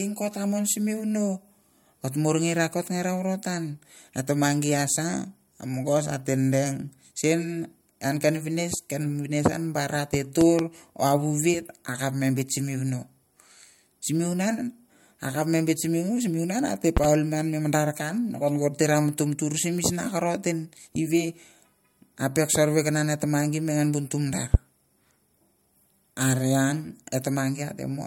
nokot a mon sim vono, simi vunan akap me bet sim vono, simi vunan ate paul me an mi madar ka ian nokot gor te ra mutumutur e tama gi ma bu nutu madar. Are ian e tama gi a te mon.